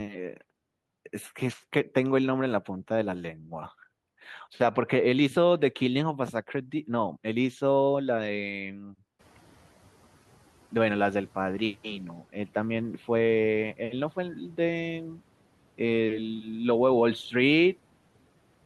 eh, es que, es que tengo el nombre en la punta de la lengua. O sea, porque él hizo The Killing of a Sacred Deer. No, él hizo la de. Bueno, las del Padrino. Él también fue. Él no fue el de. El Lobo de Wall Street.